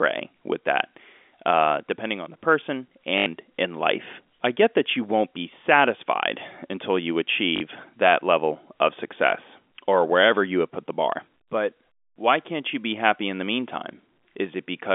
gray with that, uh, depending on the person and in life. I get that you won't be satisfied until you achieve that level of success or wherever you have put the bar. But why can't you be happy in the meantime? Is it because